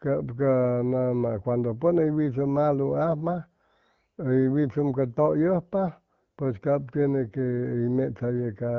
cap ca nama cuando pʉn hʉy witʉm maluajpa hʉy witʉn cʉtʉyʉjpa pues cap tiene que hʉy mechjayʉ ca